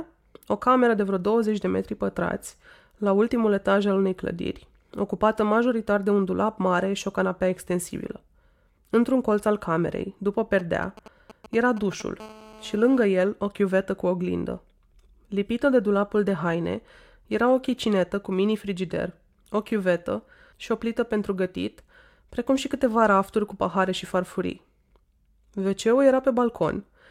O cameră de vreo 20 de metri pătrați, la ultimul etaj al unei clădiri, ocupată majoritar de un dulap mare și o canapea extensibilă. Într-un colț al camerei, după perdea, era dușul și lângă el o chiuvetă cu oglindă. Lipită de dulapul de haine, era o chicinetă cu mini-frigider, o chiuvetă și o plită pentru gătit, precum și câteva rafturi cu pahare și farfurii. wc era pe balcon,